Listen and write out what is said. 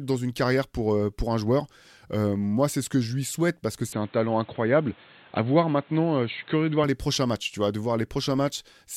dans une carrière pour, pour un joueur. Euh, moi, c'est ce que je lui souhaite parce que c'est un talent incroyable. À voir maintenant, euh, je suis curieux de voir les prochains matchs, tu vois, de voir les prochains matchs